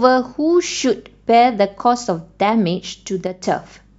who should bear the cost of damage to the turf